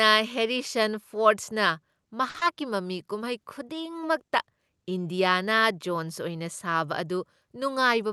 Harrison ꯐꯣꯔ꯭ꯗꯅ ꯃꯍꯥꯛꯀꯤ ꯃꯃꯤ ꯀꯨꯝꯍꯩ ꯈꯨꯗꯤꯡꯃꯛꯇ ꯏꯟꯗ꯭ꯌꯥꯅꯥ ꯖꯣꯟ꯭ꯁ ꯑꯣꯏꯅ ꯁꯥꯕ ꯑꯗꯨ ꯅꯨꯉꯥꯏꯕ